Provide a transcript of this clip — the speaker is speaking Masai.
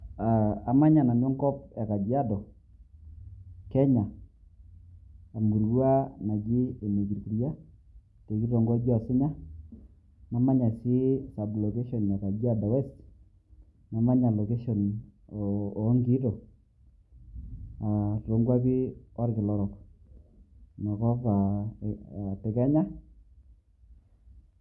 Amanya nanu enkop e Kajiado, Kenya. Emurua naji ene Kitiyia, tekitongoji e Yatimo. Namanya sii sub location e Kajiado West, namanya location oo Nkiito, to kwapi olkila orok, ina kop e Kenya.